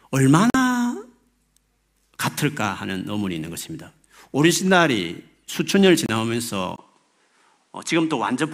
얼마나 같을까 하는 의문이 있는 것입니다. 오리지널이 수천 년을 지나오면서 어, 지금도 완전